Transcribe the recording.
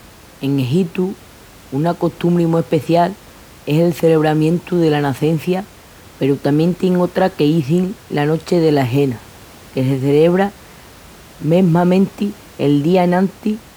En Egitu una costumbri mu especial es el celebramientu dela nacencia peru tamién tienin otra que l'izin la nochi dela henna, que se celebra mesmamenti el día enantis